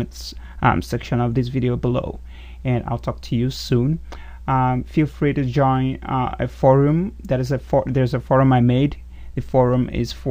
comments um, section of this video below and I'll talk to you soon. Um, feel free to join uh, a forum. That is a for there's a forum I made. The forum is